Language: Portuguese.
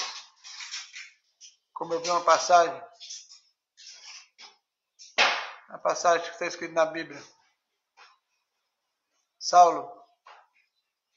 Como eu vi uma passagem. A passagem que está escrita na Bíblia. Saulo